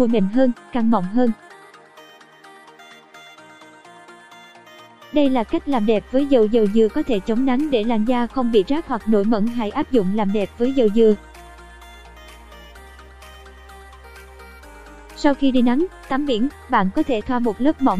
môi mềm hơn, căng mọng hơn. Đây là cách làm đẹp với dầu dầu dừa có thể chống nắng để làn da không bị rát hoặc nổi mẩn hãy áp dụng làm đẹp với dầu dừa. Sau khi đi nắng, tắm biển, bạn có thể thoa một lớp mỏng